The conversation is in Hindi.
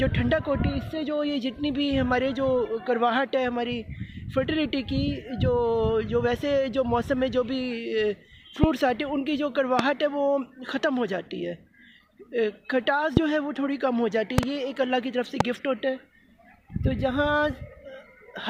जो ठंडा कोटी इससे जो ये जितनी भी हमारे जो करवाहट है हमारी फर्टिलिटी की जो जो वैसे जो मौसम में जो भी फ्रूट्स आते हैं उनकी जो करवाहट है वो ख़त्म हो जाती है खटास जो है वो थोड़ी कम हो जाती है ये एक अल्लाह की तरफ से गिफ्ट होता है तो जहाँ